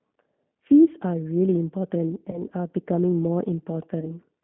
fees are really important and are becoming more important